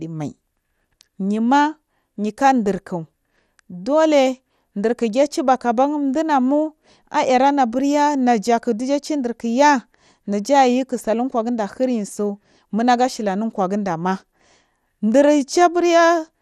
nima nikanɗirk dole chire dirk kec bakban clungmu aiy tamaburya najak ɗiya chim chirkya nakayn k tsei clu kwaguda irin tsimu nagu ashiteni kwaguundama ɗurce burya